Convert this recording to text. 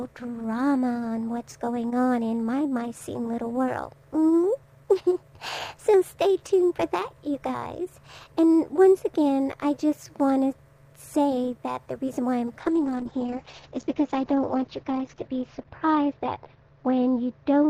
drama on what's going on in my my little world. Mm -hmm. So stay tuned for that, you guys. And once again, I just want to say that the reason why I'm coming on here is because I don't want you guys to be surprised that when you